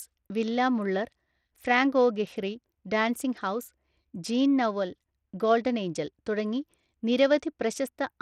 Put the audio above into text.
(villa Muller), Frank O Gehry (Dancing House), Jean Nouvel (Golden Angel) തുടങ്ങി നിരവധി പ്രശസ്ത